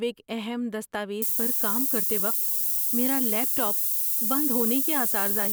ایک اہم دستاویز پر کام کرتے وقت میرا لیپ ٹاپ بند ہونے کے آثار ظاہر